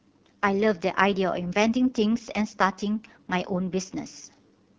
I love the idea of inventing things and starting my own business